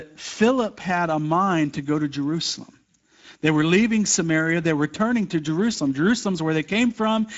that Philip had a mind to go to Jerusalem. They were leaving Samaria, they were turning to Jerusalem. Jerusalem's where they came from.